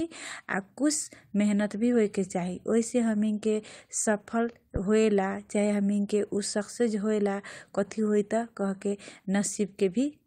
कुस मेहन्न भी होयेके चाही । वही से हमिनके मेहन्नत होएके चाही चाहे सक्सेस होएला, मेहनत